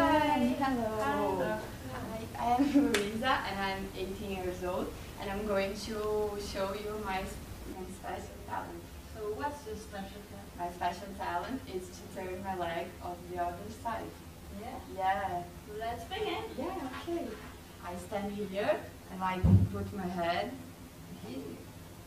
Hi. Hello. Hello. Hi. I am Luisa and I'm 18 years old and I'm going to show you my, my special talent. So what's your special talent? My special talent is to turn my leg on the other side. Yeah? Yeah. Let's begin. Yeah, okay. I stand here and I put my head here.